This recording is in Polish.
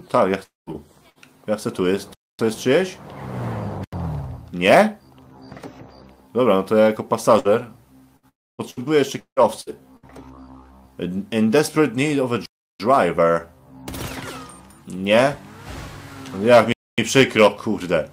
tak, ja chcę tu. Ja chcę tu. Jest, to jest czyjeś? Nie? Dobra, no to ja jako pasażer potrzebuję jeszcze kierowcy. In desperate need of a driver. Nie? No jak mi przykro, kurde.